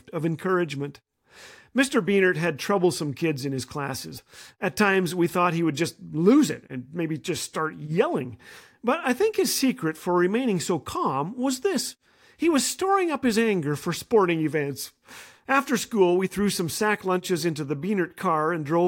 of encouragement. Mr. Beanert had troublesome kids in his classes. At times, we thought he would just lose it and maybe just start yelling. But I think his secret for remaining so calm was this he was storing up his anger for sporting events. After school, we threw some sack lunches into the Beanert car and drove